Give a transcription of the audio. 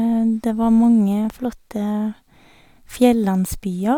Det var mange flotte fjellandsbyer.